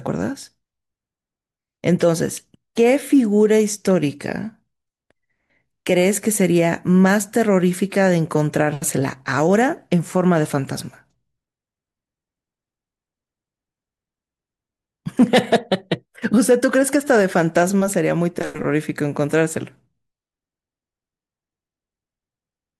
acuerdas? Entonces, ¿qué figura histórica crees que sería más terrorífica de encontrársela ahora en forma de fantasma? O sea, ¿tú crees que hasta de fantasma sería muy terrorífico encontrárselo?